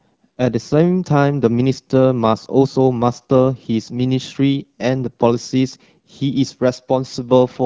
at the same time the minister must also master his ministry and the policies he is responsible for